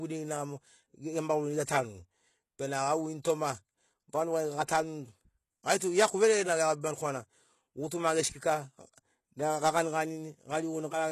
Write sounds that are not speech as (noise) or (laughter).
guineri nogamo gemagurini getanuni. Bena au initoma vanugai gatanuni gai tu iaku verere na gegabimani korana gutuma gesi kika (unintelligible) gaganiganini garigoni garageni